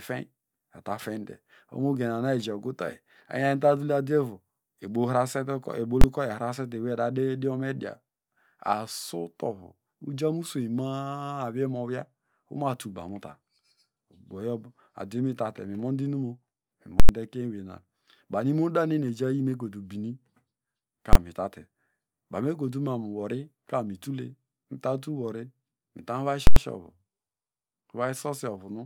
mifeyn ota feynde ohomugena ona eji ogute oyi enyamy tatul adwevu ebol hra eboluko ehnasebe ewey edatadeidiomedia asutovu mujamusweya ma- a mujamu awiye mowiya umatulbanuta uboyokpe adwemitate mimonde inumo mimonde ekenyeweyna banu imodaneni ejayi mekotumu binikamitate baniekotu mu wori mitule mitalulewori mitam uvay shosh ovu uvay sosiovunu.